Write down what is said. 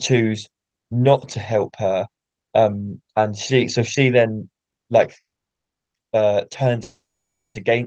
choose not to help her, um, and she so she then like uh turns against